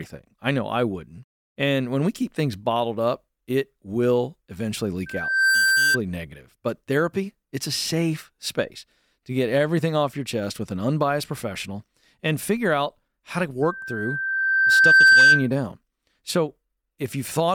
I know I wouldn't. And when we keep things bottled up, it will eventually leak out, and it's really negative. But therapy, it's a safe space to get everything off your chest with an unbiased professional and figure out how to work through the stuff that's weighing you down. So, if you've thought